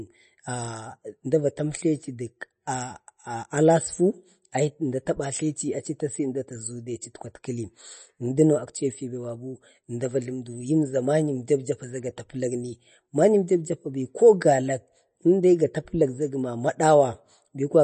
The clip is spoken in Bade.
va tamtlechi dək alasfu, əmdu ta batlechi achi tasi əmda ta ʒuwu dachi ətkwatkəli, ʒndəno akchiyau fi babu əmda va jləmudu yim ʒək manyən japjapa ʒə gataplakchi, manyəm japjapa be ko galak, indai gataplak ʒa gəna madawa